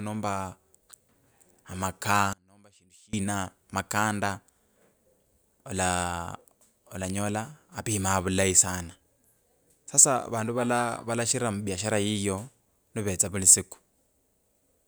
nomba amakaa nomba shindu shina makanda ala,, alanyola apima vulayi sana sasa vandu valashira mubiashara yiyo nivetsa vulisiku.